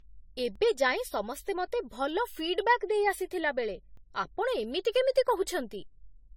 ଏବେ ଯାଏଁ ସମସ୍ତେ ମତେ ଭଲ ଫିଡ୍‌ବ୍ୟାକ୍ ଦେଇ ଆସିଥିଲାବେଳେ, ଆପଣ ଏମିତି କେମିତି କହୁଛନ୍ତି!